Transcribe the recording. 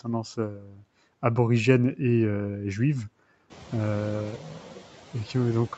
descendance aborigène et juive. Et qui, donc,